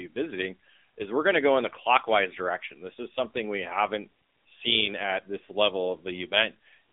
be visiting, is we're going to go in the clockwise direction. This is something we haven't seen at this level of the event